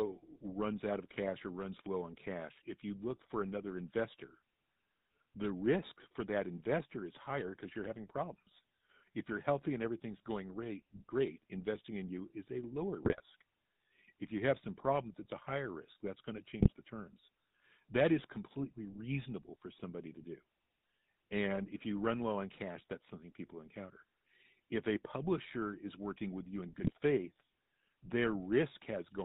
runs out of cash or runs low on cash, if you look for another investor, the risk for that investor is higher because you're having problems. If you're healthy and everything's going great, great, investing in you is a lower risk. If you have some problems, it's a higher risk. That's going to change the terms. That is completely reasonable for somebody to do. And if you run low on cash, that's something people encounter if a publisher is working with you in good faith, their risk has